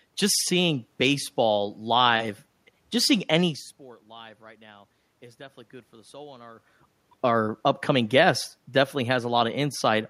just seeing baseball live, just seeing any sport live right now is definitely good for the soul. And our our upcoming guest definitely has a lot of insight